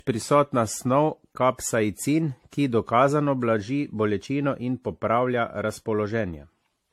prisotna snov kapsaicin, ki dokazano blaži bolečino in popravlja razpoloženje.